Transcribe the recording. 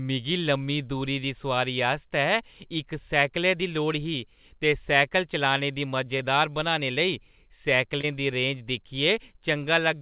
मिगी लम्मी दूरी दी सोआरी आस्तै इक साइकलै दी लोड़ ही ते साइकल चलाने गी मजेदार बनाने लेई साइकलें दी रेंज दिक्खियै चंगा